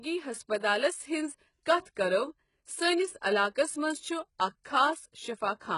ہسپَتالس ہٕنٛز کَتھ کَرو سٲنِس علاقَس منٛز چھُ اکھ خاص شفا خان۔